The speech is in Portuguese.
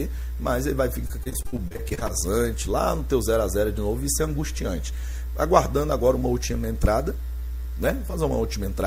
mas ele vai ficar com aquele pullback rasante lá no teu 0 a 0 de novo, isso é angustiante. Aguardando agora uma última entrada, né? Fazer uma última